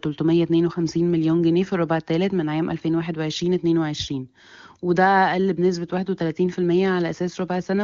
352 مليون جنيه في الربع الثالث من عام 2021-22 وده أقل بنسبة 31% على أساس ربع سنوي